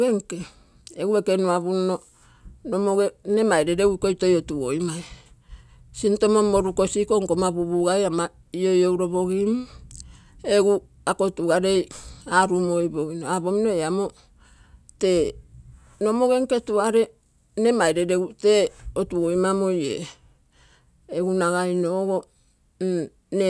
nomogenke, egu ekenua pumno nomoge nne ekenuapunno ikoi toi otugoinai. Sinto mommorukosi iko nkomma bubugai ama ioiolopogim. Egu ako otugarei arumuoipigino. Apomino e amo te nomoge nke tuare nne maire legu te otugoimamoi e. Egu nagainogo m-nne